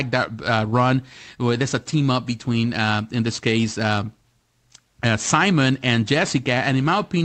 that run. Well, there's a team up between, in this case, Simon and Jessica. And in my opinion,